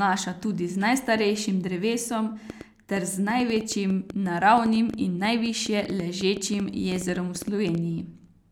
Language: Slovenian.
ponaša tudi z najstarejšim drevesom ter z največjim naravnim in najvišje ležečim jezerom v Sloveniji.